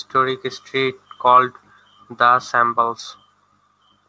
historic street called The Shambles.